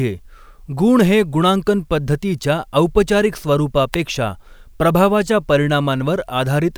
गुण हे गुणांकन पद्धतीच्या औपचारिक स्वरूपापेक्षा प्रभावाच्या परिणामांवर आधारित